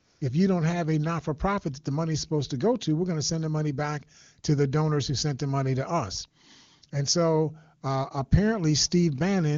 If you don't have a not for profit that the money's supposed to go to, we're going to send the money back to the donors who sent the money to us. And so uh, apparently, Steve Bannon